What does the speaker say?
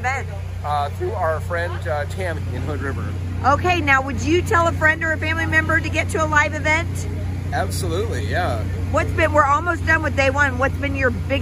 event? Uh, through our friend uh, Tammy in Hood River. Okay, now would you tell a friend or a family member to get to a live event? Absolutely, yeah. What's been, we're almost done with day one. What's been your biggest